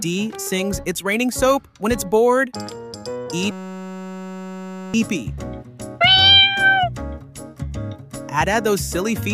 D. Sings It's Raining Soap when it's bored. E. sleepy. Add, add those silly